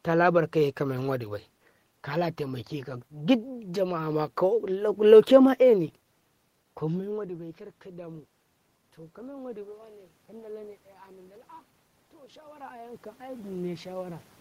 tala barka kamen waɗi bai kala taima kikan git Jama'ama ka laukema eni kamen waɗibai karkadamu to kamen waɗibai wane dakanda lane nandala a to shawara ayan kan ayanne shawara